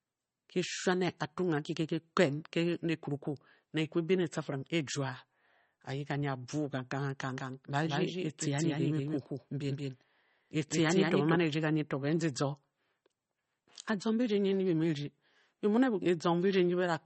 ki shuane a tung kanki ke ke nikurukwu, ki kwu gi byi ne tcifiring e-e jua, a-yip ganyi a pwu kangkang kangkang ba-rdi etce anyi to ba-a man erdi ganyi ke nzizo. Azong birding nyin nyi byi mu byi rding, be muu ne kizong birding mbin mbi byi da